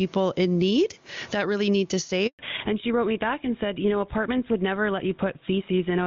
people in need that really need to save. And she wrote me back and said, "You know, apartments would never let you put feces in